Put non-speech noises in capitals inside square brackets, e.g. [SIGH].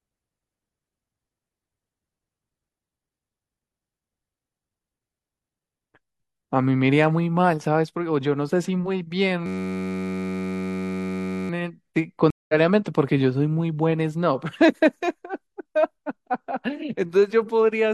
A mí me iría muy mal, ¿sabes? Porque o yo no sé si muy bien, eh, y contrariamente, porque yo soy muy buen snob. [LAUGHS] Entonces yo podría